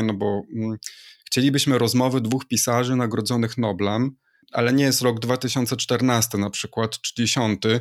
no bo mm, chcielibyśmy rozmowy dwóch pisarzy nagrodzonych Noblem, ale nie jest rok 2014 na przykład, czy 10,